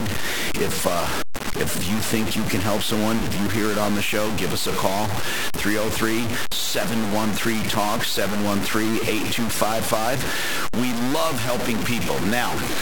If uh, if you think you can help someone, if you hear it on the show, give us a call. 303 713 TALK, 713 8255. We love helping people. Now,